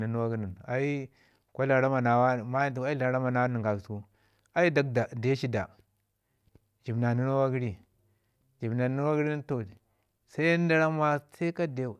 nunuwa kə nən. Ai kwa dlam rama na wane a mayim tunu dlam rama na nən ka sutuku, ai de ci daa jəbna nunuwa gəri. Jib na nunuwa gərin se da ramma deu